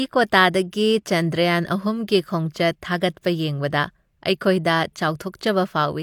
ꯁ꯭ꯔꯤꯍꯔꯤꯀꯣꯇꯥꯗꯒꯤ ꯆꯟꯗ꯭ꯔꯌꯥꯟ ꯑꯍꯨꯝꯒꯤ ꯈꯣꯡꯆꯠ ꯊꯥꯒꯠꯄ ꯌꯦꯡꯕꯗ ꯑꯩꯈꯣꯏꯗ ꯆꯥꯎꯊꯣꯛꯆꯕ ꯐꯥꯎꯋꯤ